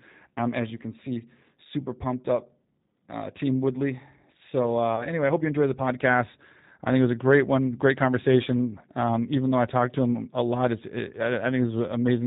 I'm as you can see, super pumped up. Uh, Team Woodley. So uh, anyway, I hope you enjoyed the podcast. I think it was a great one, great conversation. Um, even though I talked to him a lot, it's, it, I think it was an amazing